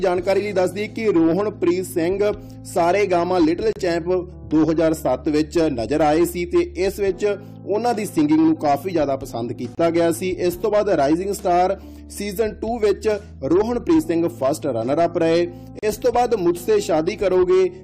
ਜਾਣਕਾਰੀ ਲਈ ਦੱਸ ਦਈਏ ਕਿ ਰੋਹਨਪ੍ਰੀਤ ਸਿੰਘ ਸਾਰੇ ਗਾਮਾ ਲਿਟਲ ਚੈਂਪ 2007 ਵਿੱਚ ਨਜ਼ਰ ਆਏ ਸੀ ਤੇ ਇਸ ਵਿੱਚ ਉਹਨਾਂ ਦੀ ਸਿੰਗਿੰਗ ਨੂੰ ਕਾਫੀ ਜ਼ਿਆਦਾ ਪਸੰਦ ਕੀਤਾ ਗਿਆ ਸੀ ਇਸ ਤੋਂ ਬਾਅਦ ਰਾਈਜ਼ਿੰਗ ਸਟਾਰ ਸੀਜ਼ਨ 2 ਵਿੱਚ Rohanpreet Singh first runner up ਰਹੇ ਇਸ ਤੋਂ ਬਾਅਦ ਮੁਝਸੇ ਸ਼ਾਦੀ ਕਰੋਗੇ